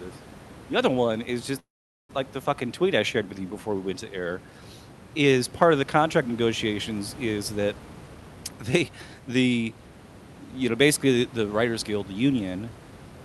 this the other one is just like the fucking tweet I shared with you before we went to air is part of the contract negotiations is that they the you know basically the, the writers guild the union